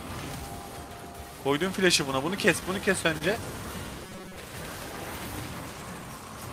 Koydum flash'ı buna. Bunu kes, bunu kes önce.